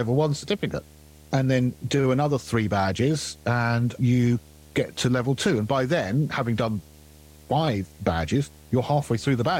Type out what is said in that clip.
level one certificate and then do another three badges and you get to level two. And by then having done five badges, you're halfway through the